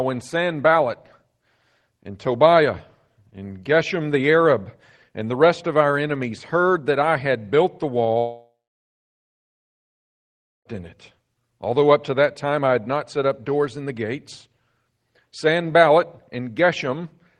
when Sanballat and Tobiah and Geshem the Arab and the rest of our enemies heard that I had built the wall in it, Although up to that time I had not set up doors in the gates, Sanballat and Geshem